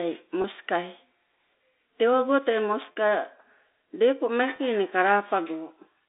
moskai, tee tewago tee moska lepo meeke inne kalapago.